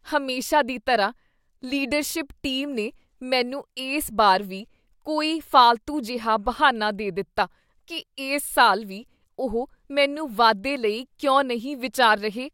ਹਮੇਸ਼ਾ ਦੀ ਤਰ੍ਹਾਂ, ਲੀਡਰਸ਼ਿਪ ਟੀਮ ਨੇ ਮੈਨੂੰ ਇਸ ਬਾਰ ਵੀ ਕੋਈ ਫਾਲਤੂ ਜਿਹਾ ਬਹਾਨਾ ਦੇ ਦਿੱਤਾ ਕੀ ਇਸ ਸਾਲ ਵੀ ਉਹ ਮੈਨੂੰ ਵਾਧੇ ਲਈ ਕਿਉਂ ਨਹੀਂ ਵਿਚਾਰ ਰਹੇ